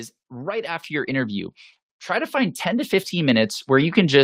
right after your interview, try to find 10 to 15 minutes where you can just